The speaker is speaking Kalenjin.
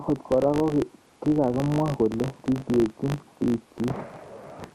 Angot kora kokimwaa kole kiiywei piik. chiik